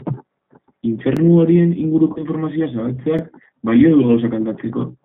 Infernu horien inguruko informazioa zabaltzeak balio du gauzak aldatzeko?